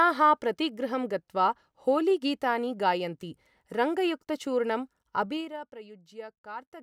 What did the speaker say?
प्रतिगृहं गत्वा होलीगीतानि गायन्ति, रङ्गयुक्तचूर्णं अबीर प्रयुज्य कार्तज्ञ्यं